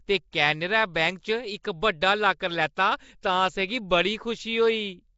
ते Canara bank च इक बड्डा लाकर लैता तां असें गी बड़ी खुशी होई।